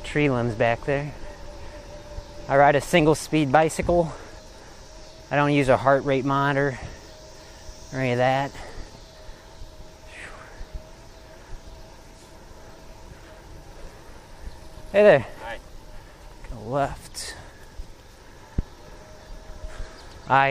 tree limbs back there. I ride a single speed bicycle. I don't use a heart rate monitor or any of that. Hey there. Hi. Go left. I